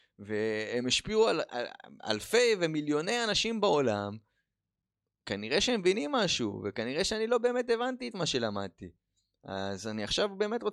והם השפיעו על, על אלפי ומיליוני אנשים בעולם, כנראה שהם מבינים משהו, וכנראה שאני לא באמת הבנתי את מה שלמדתי. אז אני עכשיו באמת